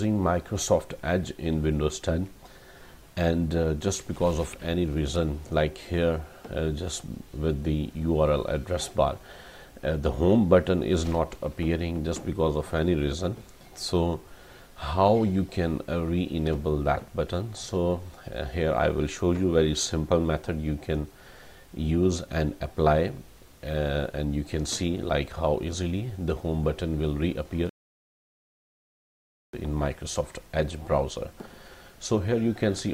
Microsoft Edge in Windows 10 and uh, just because of any reason like here uh, just with the URL address bar uh, the home button is not appearing just because of any reason so how you can uh, re-enable that button so uh, here I will show you very simple method you can use and apply uh, and you can see like how easily the home button will reappear in Microsoft Edge browser so here you can see